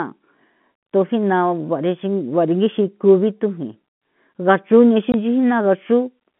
thujinao barexin baringixin ko bithujin ngachru nixin nchi jina ngachru